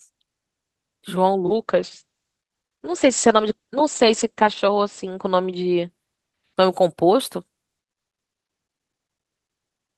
João Lucas. Não sei se esse é nome de. Não sei se cachorro assim com nome de. Nome composto.